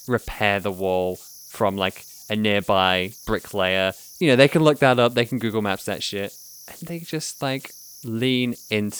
repair the wall from like a nearby bricklayer. You know, they can look that up. They can Google Maps that shit, and they just like lean into